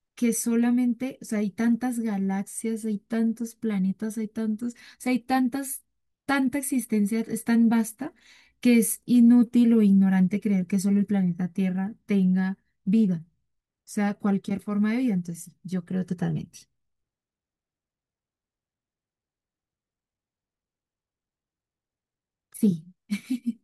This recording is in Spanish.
que solamente, o sea, hay tantas galaxias, hay tantos planetas, hay tantos, o sea, hay tantas, tanta existencia, es tan vasta que es inútil o ignorante creer que solo el planeta Tierra tenga vida, o sea, cualquier forma de vida. Entonces, sí, yo creo totalmente. Sí,